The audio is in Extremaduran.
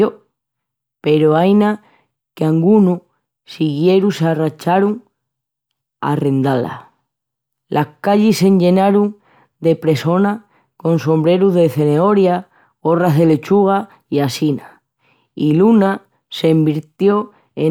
riyó peru aína qu'angunus siguioris s'arrocharun a arrendála. Las callis s'enllenarun de pressonas con sombrerus de cenorias, gorras de lechuga i assína. I Luna s'envirtió